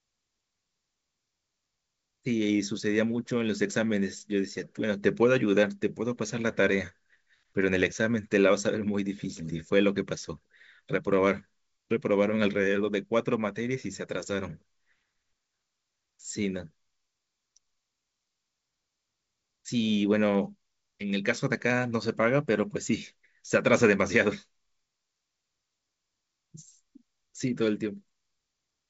sí, y sucedía mucho en los exámenes. Yo decía, bueno, te puedo ayudar, te puedo pasar la tarea, pero en el examen te la vas a ver muy difícil, y fue lo que pasó. Reprobar. Reprobaron alrededor de cuatro materias y se atrasaron. Sí, ¿no? Sí, bueno, en el caso de acá no se paga, pero pues sí, se atrasa demasiado. Sí, todo el tiempo.